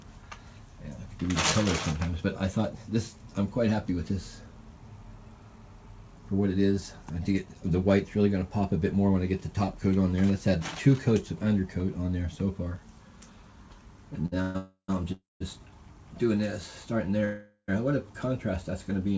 I could give you the color sometimes, but I thought this, I'm quite happy with this. For what it is, I think it, the white's really going to pop a bit more when I get the top coat on there. Let's add two coats of undercoat on there so far. And now I'm just doing this, starting there. What a contrast that's going to be